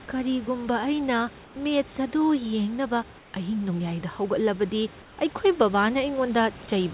ꯀꯔꯤꯒꯨꯝꯕ ꯑꯩꯅ ꯃꯦꯆ ꯑꯗꯨ ꯌꯦꯡꯅꯕ ꯑꯍꯤꯡꯅꯣꯡꯌꯥꯏꯗ ꯍꯧꯒꯠꯂꯕꯗꯤ ꯑꯩꯈꯣꯏ ꯕꯥꯕꯥꯅ ꯑꯩꯉꯣꯟꯗ ꯆꯩꯕ